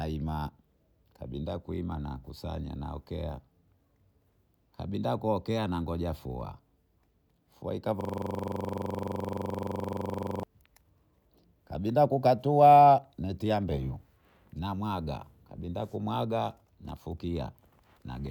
naima kabinda kwima nakusanya naokea kabinda kuokea nangoja fua fua ika kabinda kukatua beyu namwaga na fukia na